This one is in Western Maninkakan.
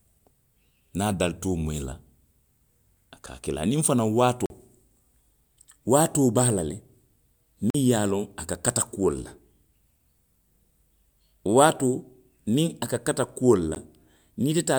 Niŋ a dalita wo moyi la. a ka a ke le. Aniŋ fanaŋ waatoo, waatoo be a la le, miŋ ye a loŋ a kata kuolu la, waatoo, niŋ a kata kuolu la. niŋ i te taata